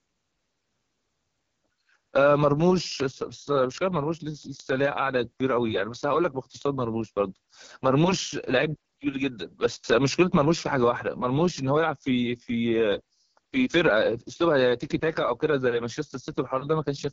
آه مرموش س- س- مش كده مرموش لسه لسه ليها قاعده كبيره قوي يعني بس هقول لك باختصار مرموش برضه مرموش لعيب كبير جدا بس مشكله مرموش في حاجه واحده مرموش ان هو يلعب في في في فرقه اسلوبها تيكي تاكا او كده زي مانشستر سيتي والحوار ده ما كانش